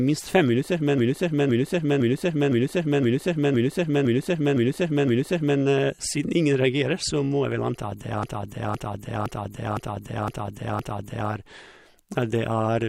minst fem minutter, men siden ingen reagerer, så må jeg vel anta at det er at det er